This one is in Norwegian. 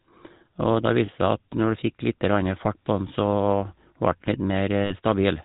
Og da vise det seg at når du fikk lite grann fart på den, så vart den litt mer stabil.